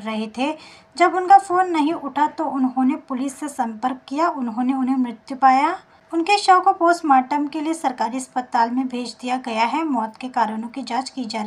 रहे थे जब उनका फ़ोन नहीं उठा तो उन्होंने पुलिस से संपर्क किया उन्होंने उन्हें मृत्यु पाया उनके शव को पोस्टमार्टम के लिए सरकारी अस्पताल में भेज दिया गया है मौत के कारणों की जाँच की जा